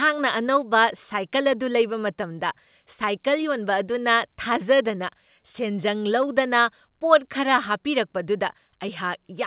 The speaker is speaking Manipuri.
ꯑꯩꯍꯥꯛꯅ ꯑꯅꯧꯕ ꯁꯥꯏꯀꯜ ꯑꯗꯨ ꯂꯩꯕ ꯃꯇꯝꯗ ꯁꯥꯏꯀꯜ ꯌꯣꯟꯕ ꯑꯗꯨꯅ ꯊꯥꯖꯗꯅ ꯁꯦꯟꯖꯪ ꯂꯧꯗꯅ ꯄꯣꯠ ꯈꯔ ꯍꯥꯞꯄꯤꯔꯛꯄꯗꯨꯗ ꯑꯩꯍꯥꯛ